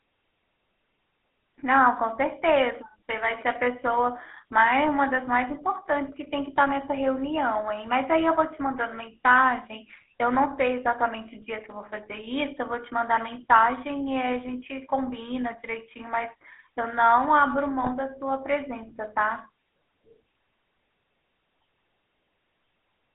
Não, com certeza. Você vai ser a pessoa mais, uma das mais importantes que tem que estar nessa reunião, hein? Mas aí eu vou te mandando mensagem. Eu não sei exatamente o dia que eu vou fazer isso. Eu vou te mandar mensagem e aí a gente combina direitinho, mas eu não abro mão da sua presença, tá?